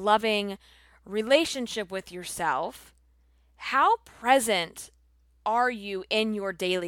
loving relationship with yourself, how present are you in your daily